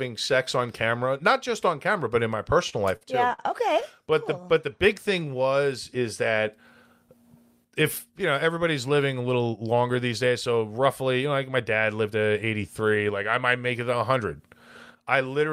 sex on camera not just on camera but in my personal life too yeah okay but cool. the but the big thing was is that if you know everybody's living a little longer these days so roughly you know like my dad lived to 83 like i might make it to 100 i literally